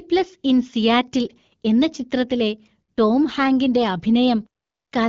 "sleepless in Seattle" എന്ന ചിത്രത്തിലെ Tom ഹാങ്കിന്‍റെ അഭിനയം